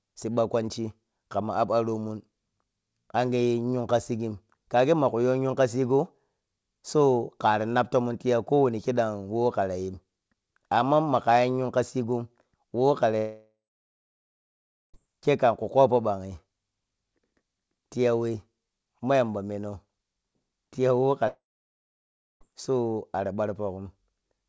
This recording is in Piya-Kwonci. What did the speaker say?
sibba kwanchi kammma ap aromun angeyi yukasigin kaga maka yo yun kasigo so kari nap tomon tiya kowani kiɗan who karayin amma makayi yun kasigon who karayi khekan khu kopou banhi tiya wei ma yamba menov tiya who so arabar pogom.